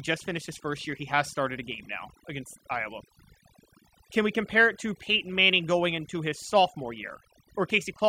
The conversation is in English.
just finished his first year. He has started a game now against Iowa. Can we compare it to Peyton Manning going into his sophomore year or Casey